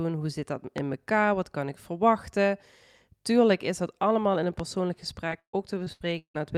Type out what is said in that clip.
doen, hoe zit dat in elkaar? Wat kan ik verwachten? Tuurlijk is dat allemaal in een persoonlijk gesprek ook te bespreken en dat wil